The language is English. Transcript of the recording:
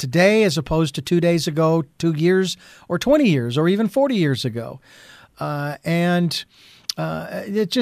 today, as opposed to two days ago, two years, or twenty years, or even forty years ago. Uh, and uh, it